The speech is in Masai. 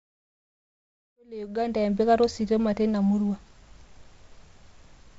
Eitukuja sirkali olosho le Uganda empikata ositima teina murua